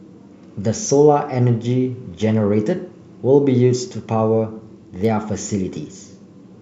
the solar energy generated will be use to power their facilities